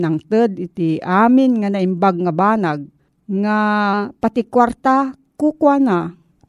tinangted iti amin nga naimbag nga banag nga pati kwarta kukwa na